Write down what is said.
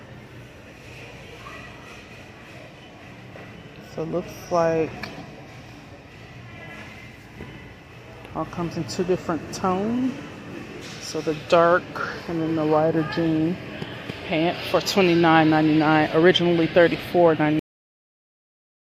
So it looks like all comes in two different tone. So the dark and then the lighter jean pant for $29.99, originally $34.99.